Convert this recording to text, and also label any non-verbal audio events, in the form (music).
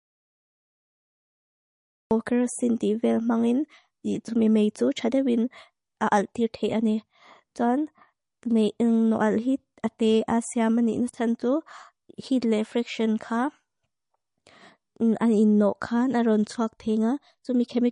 karusin di velmangin. I tu mi mei tu, ta de win (hesitation) aaltir te ania. Tuan, mei ng noal hit, a te a seaman ni ina tan tu, hit le friction kar, (hesitation) an ino kar, aron tuax te ania. Tu mi chemical